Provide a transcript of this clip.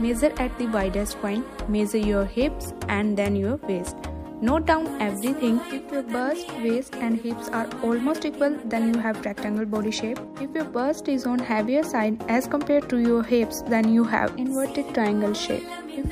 Measure at the widest point. Measure your hips and then your waist. Note down everything. If your bust, waist and hips are almost equal, then you have rectangle body shape. If your bust is on heavier side as compared to your hips, then you have inverted triangle shape. If